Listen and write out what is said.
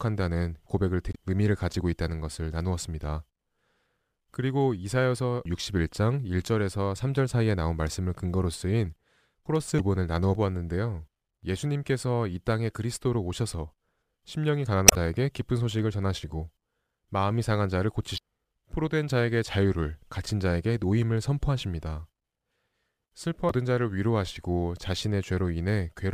만족한다는 고백을 의미를 가지고 있다는 것을 나누었습니다. 그리고 이사여서 61장 1절에서 3절 사이에 나온 말씀을 근거로 쓰인 코러스 부분을 나누어 보았는데요. 예수님께서 이 땅에 그리스도로 오셔서 심령이 가난한 자에게 기쁜 소식을 전하시고 마음이 상한 자를 고치시며 포로된 자에게 자유를 갇힌 자에게 노임을 선포하십니다. 슬퍼하는 모든 자를 위로하시고 자신의 죄로 인해